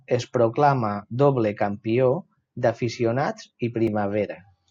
es proclama doble campió d'aficionats i primavera.